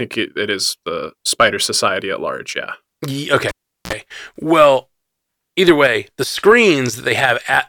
think it, it is the Spider Society at large. Yeah. Okay. Okay. Well, either way, the screens that they have at